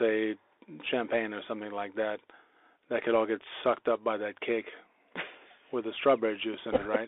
say, champagne or something like that, that could all get sucked up by that cake with the strawberry juice in it, right?